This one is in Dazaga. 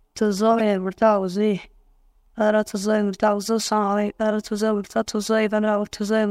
tuzoo ye murta aguzuu ye kadara tuzoo ye murta aguzuu saã foo ye kadara tuzoo ye murta tuzoo ye kadara tuzoo ye